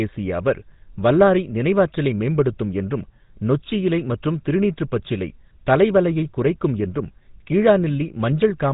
பேசிய அவர், வல்லாரை நினைவாற்றலை மேம்படுத்தும் என்றும், நொச்சி இலை மற்றும் திருநீற்று பச்சிலை தலைவலையை குறைக்கும் என்றும், கீழாநெல்லி மஞ்சள்